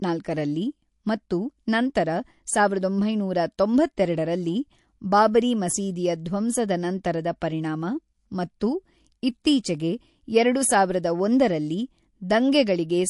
ಎಂಬತ್ತ್ನಾಲ್ಕರಲ್ಲಿ ಮತ್ತು ನಂತರ ಸಾವಿರದ ಒಂಬೈನೂರ ತೊಂಬತ್ತೆರಡರಲ್ಲಿ (ಬಾಬರಿ ಮಸೀದಿಯ ಧ್ವಂಸದ ನಂತರದ ಪರಿಣಾಮ ) ಮತ್ತು, ಇತ್ತೀಚೆಗೆ ,ಎರಡು ಸಾವಿರದ ಒಂದರಲ್ಲಿ ದಂಗೆಗಳಿಗೆ